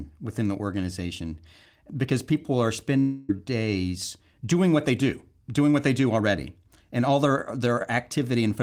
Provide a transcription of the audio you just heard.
within the organization because people are spending days doing what they do, doing what they do already, and all their their activity and